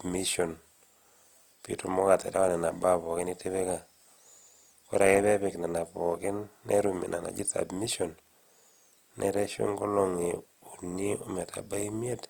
submission, pee itumoki atipika Nena baa pooki nitipika, ore ake pee epik Nena pooki netum Ina najoi submission nereshu inoolong'i uni ometabaiki imiet